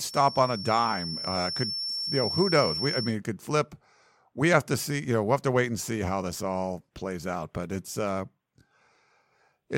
stop on a dime. Uh, could you know? Who knows? We, I mean, it could flip we have to see. You know, we'll have to wait and see how this all plays out. But it's uh,